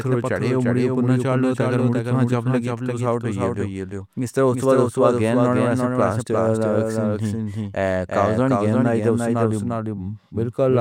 جتنے پتھر چڑھے اوہ مڑی اوپر نہ چڑھ سکے تاں کہ مڑی تو ہاں چپل لگی تو سائوٹ ہو گئی۔ یہ لوگ اِس طرح اُس وقت اِس واقعے نے پلاسٹک دی نئیں، کاغذاں دی گیند آئی سی، اِس توں وی